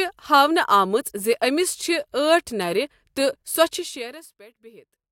ہاونہٕ آمٕژ زِ أمِس چھِ أٹھ نر تہٕ سۄ چھِ شیرَس پٮ۪ٹھ بِہتھ۔۔